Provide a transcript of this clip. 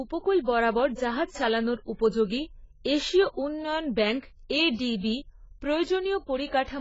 উপকূল বরাবর জাহাজ চালানোর উপযোগী, এশীয় উন্নয়ন ব্যাঙ্ক এডিবি, প্রয়োজনীয় পরিকাঠামো